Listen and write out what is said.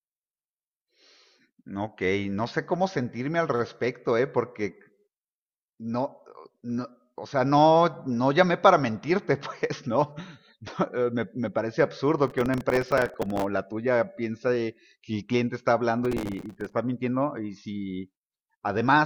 No, Ok, no sé cómo sentirme al respecto, ¿eh? porque No, no, o sea, no, no llamé para mentirte, pues, ¿no? Me, me parece absurdo que una empresa como la tuya piense que el cliente está hablando y, y te está mintiendo y si además